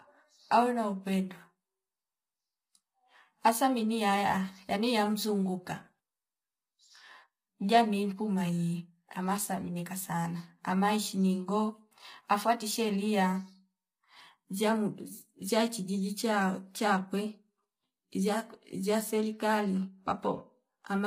awe na upendo asamini yaya yani ya mzunguka jamii mpuma ili amasa mnika sana amaishi ningo afwati shelia ziyamu ziya chijiji cha- chakwe iziya ko iziya serekali papo